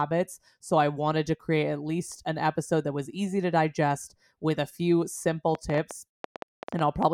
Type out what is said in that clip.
habits. So I wanted to create at least an episode that was easy to digest with a few simple tips and I'll probably